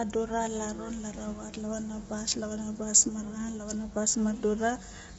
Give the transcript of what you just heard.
dura larun laravat, lavanabas lavana bas ma ra lava bas na dura